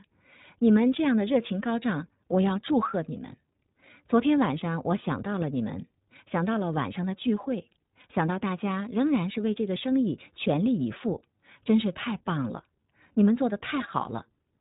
你们这样的热情高涨，我要祝贺你们。昨天晚上我想到了你们，想到了晚上的聚会，想到大家仍然是为这个生意全力以赴，真是太棒了。你们做的太好了。